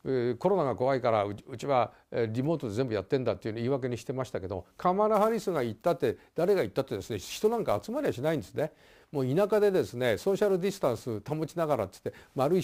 コロナが怖いからうちはリモートで全部やってんだっていう言い訳にしてましたけどカマラ・ハリスが言ったって誰が言ったってですね人なんか集まりはしないんですね。もう田舎でですねソーシャルディスタンス保ちながらっつって丸い